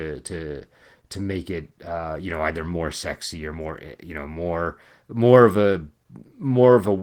to to to make it uh, you know either more sexy or more eh, you know more more of a more of a